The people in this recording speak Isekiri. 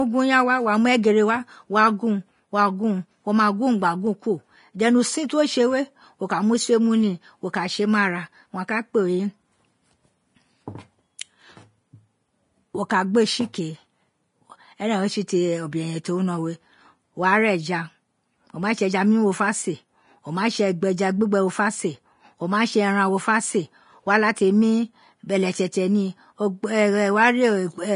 nguyan wa wa mu egere wa wa gun, wa gun, wo má gun gba gun kuro then usin ti wo tse we, wo ka mu si we mu ni, wo ka tse ma ra owun a ka kpe wun wo ka gbe tsi ke, eren re tse ti obẹrẹfen ti o wino we, wo wa ra eja, o ma tse eja gbigbe wo fé se o ma tse eran wo fẹ se wa lati mu ubẹlẹtẹtẹ ni wo bo éé